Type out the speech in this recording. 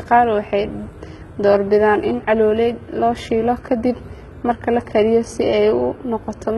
qaar waxay door bidaan in caloolay la shiilo kadib marka la kariyo si ay u noqoto